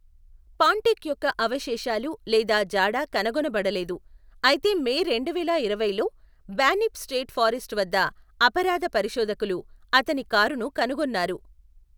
పాంటిక్ యొక్క అవశేషాలు లేదా జాడ కనుగొనబడలేదు, అయితే మే రెండువేల ఇరవైలో బాన్యిప్ స్టేట్ ఫారెస్ట్ వద్ద అపరాధ పరిశోధకులు అతని కారును కనుగొన్నారు.